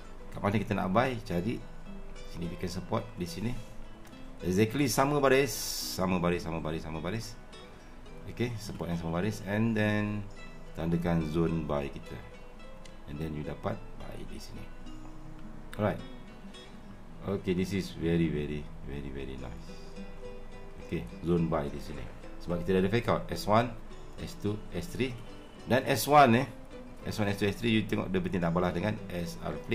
kat mana kita nak buy cari significant support di sini exactly sama baris sama baris sama baris sama baris okay support yang sama baris and then tandakan zone buy kita and then you dapat buy di sini alright okay this is very very very very nice okay zone buy di sini sebab kita dah ada fake out S1 S2 S3 dan S1 eh S1, S2, S3 You tengok dia bertindak balas dengan SR